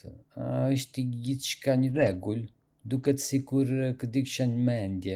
a është gjithçka në rregull? Duket sikur ke diçka në mendje.